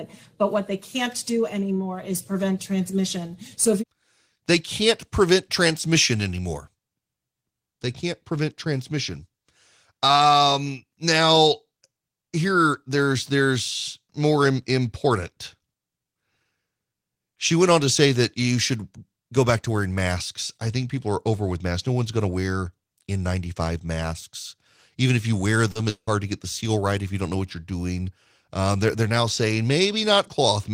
But what they can't do anymore is prevent transmission. So if they can't prevent transmission anymore. They can't prevent transmission. Um, now here there's there's more Im- important. She went on to say that you should go back to wearing masks. I think people are over with masks. No one's going to wear N95 masks. Even if you wear them, hard to get the seal right if you don't know what you're doing. Um, they're, they're now saying maybe not cloth